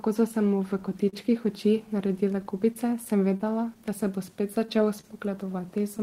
kako so se mu v kotičkih oči naredile gubice, sem vedela, da se bo spet začel spogledovati